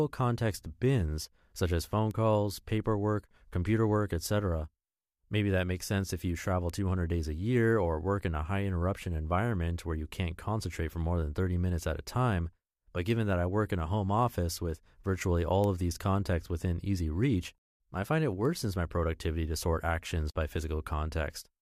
context bins, such as phone calls, paperwork, computer work, etc. Maybe that makes sense if you travel 200 days a year or work in a high interruption environment where you can't concentrate for more than 30 minutes at a time. But given that I work in a home office with virtually all of these contexts within easy reach, I find it worsens my productivity to sort actions by physical context.